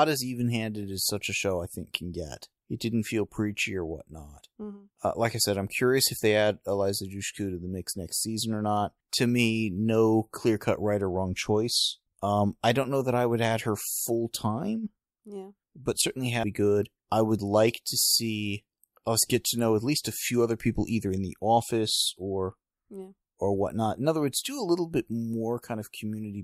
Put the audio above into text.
as even handed as such a show I think can get. It didn't feel preachy or whatnot. Mm-hmm. Uh, like I said, I'm curious if they add Eliza Dushku to the mix next season or not. To me, no clear cut right or wrong choice. Um, I don't know that I would add her full time. Yeah. But certainly having be good. I would like to see us get to know at least a few other people either in the office or yeah. or whatnot. In other words, do a little bit more kind of community